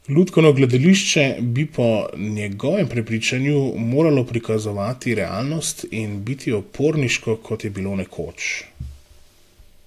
Lutkovno gledališče bi po njegovem prepričanju moralo prikazovati realnost in biti uporniško, kot je bilo nekoč.